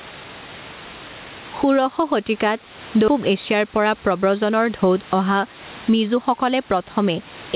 ষোড়শ শতিকাত পূব এছিয়াৰ পৰা প্ৰব্ৰজনৰ ঢৌত অহা মিজোসকলে প্ৰথমে